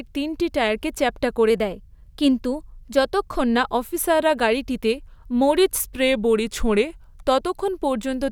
তিনটি টায়ারকে চ্যাপ্টা করে দেয়, কিন্তু যতক্ষণ না অফিসাররা গাড়িতে মরিচ স্প্রে বড়ী ছোঁড়ে, ততক্ষণ পর্যন্ত